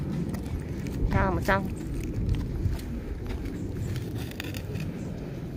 chào một trăm